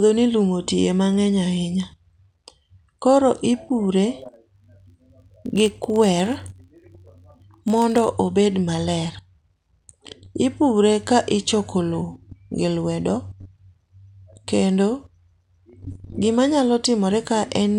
puothoni lum otiye mang'eny ahinya, koro ipure gi kwer mondo obed maler, ipure ka ichoko lowo gilwedo, kendo gimanyalo timore kae en